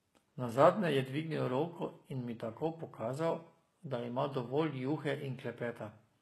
Nazadnje je dvignil roko in mi tako pokazal, da ima dovolj juhe in klepeta.